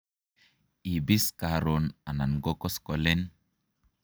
Ibis Karon anan ko koskolen